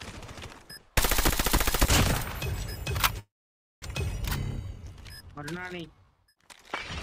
मरना नहीं